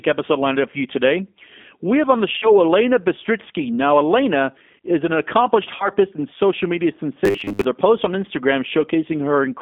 episode lined up for you today. We have on the show Alena Bystritskiy. Now, Alena is an accomplished harpist and social media sensation with her posts on Instagram showcasing her